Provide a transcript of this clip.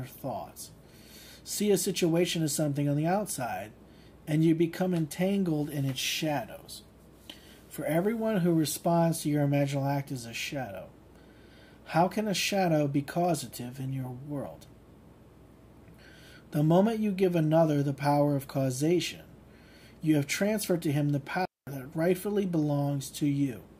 thoughts see a situation as something on the outside, and you become entangled in its shadows. For everyone who responds to your imaginal act is a shadow. How can a shadow be causative in your world? The moment you give another the power of causation, you have transferred to him the power that rightfully belongs to you.